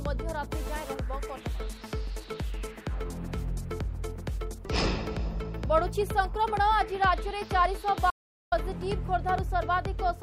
मध्यरात जाए बढ़ुची संक्रमण आज राज्य में चारश बावन पजिट खोर्धार सर्वाधिक